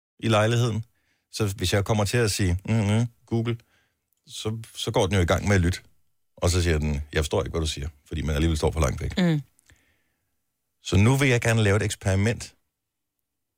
i lejligheden, så hvis jeg kommer til at sige, mm-hmm, Google, så, så går den jo i gang med at lytte. Og så siger den, jeg forstår ikke, hvad du siger, fordi man alligevel står for langt væk. Mm. Så nu vil jeg gerne lave et eksperiment,